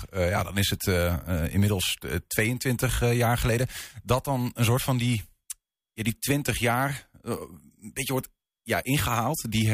eh, ja, dan is het inmiddels 22 jaar geleden, dat dan een soort van die, die 20 jaar een beetje wordt ja, ingehaald, die